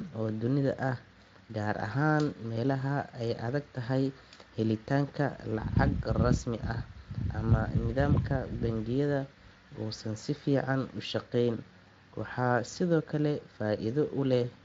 oo dunida ah, gaar ahaan meelaha ay adag tahay helitaanka lacag rasmi ah ama nidaamka bangiyada uusan si fiican u shaqeyn. Waxaa sidoo kale faa’iido u leh